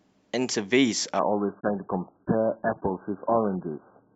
and surveys are always trying to compare apples with oranges